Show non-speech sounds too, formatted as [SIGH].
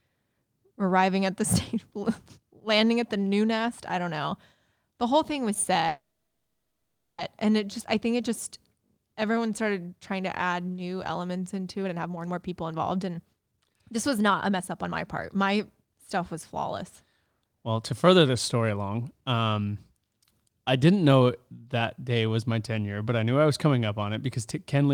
arriving at the [LAUGHS] state, landing at the new nest. I don't know. The whole thing was set, and it just I think it just everyone started trying to add new elements into it and have more and more people involved. And this was not a mess up on my part. My stuff was flawless. Well, to further this story along, um, I didn't know that day was my tenure, but I knew I was coming up on it because T- Kenley